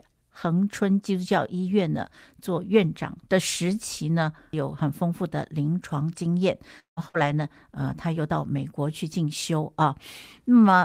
恒春基督教医院呢，做院长的时期呢，有很丰富的临床经验。后来呢，呃，他又到美国去进修啊。那么，